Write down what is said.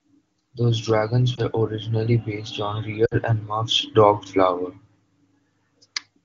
Those dragons were originally based on Real and Muff's dog Flower.